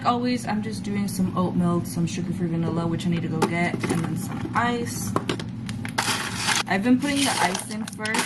always, I'm just doing some oat milk, some sugar-free vanilla, which I need to go get, and then some ice. I've been putting the ice in first,